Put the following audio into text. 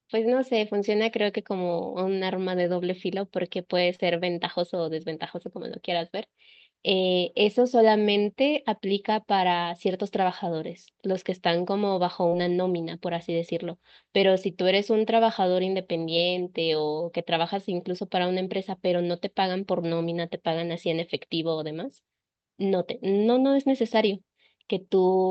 pues no sé, funciona creo que como un arma de doble filo porque puede ser ventajoso o desventajoso como lo quieras ver. Eh, eso solamente aplica para ciertos trabajadores, los que están como bajo una nómina, por así decirlo. Pero si tú eres un trabajador independiente o que trabajas incluso para una empresa, pero no te pagan por nómina, te pagan así en efectivo o demás no te, no, no es necesario que tú